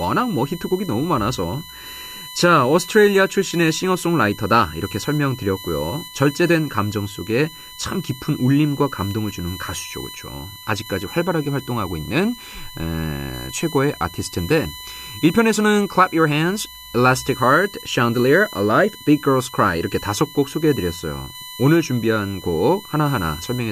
워낙 뭐 히트곡이 너무 많아서. 자, 오스트레일리아 출신의 싱어송라이터다. 이렇게 설명드렸고요. 절제된 감정 속에 참 깊은 울림과 감동을 주는 가수죠. 그렇죠. 아직까지 활발하게 활동하고 있는 에, 최고의 아티스트인데 1편에서는 Clap Your Hands, Elastic Heart, Chandelier, Alive, Big Girls Cry 이렇게 다섯 곡 소개해드렸어요. 오늘 준비한 곡 하나하나 설명해